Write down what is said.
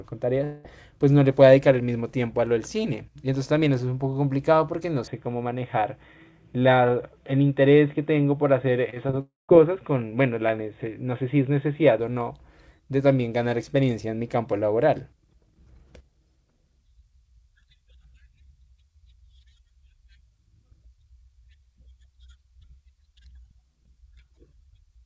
con tareas, pues no le puedo dedicar el mismo tiempo a lo del cine. Y entonces también eso es un poco complicado porque no sé cómo manejar la, el interés que tengo por hacer esas cosas con, bueno, la nece- no sé si es necesidad o no de también ganar experiencia en mi campo laboral.